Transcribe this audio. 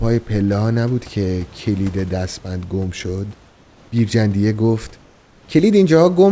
پای پله ها نبود که کلید دستبند گم شد بیرجندیه گفت کلید اینجا گم